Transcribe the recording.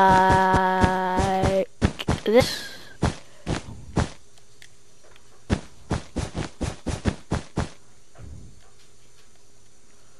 like this.